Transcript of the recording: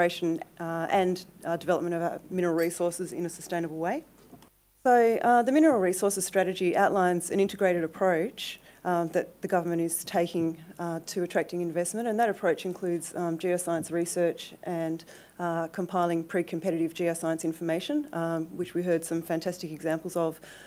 exploration uh, and uh, development of our mineral resources in a sustainable way. So uh, the Mineral Resources Strategy outlines an integrated approach um, that the government is taking uh, to attracting investment, and that approach includes um, geoscience research and uh, compiling pre-competitive geoscience information, um, which we heard some fantastic examples of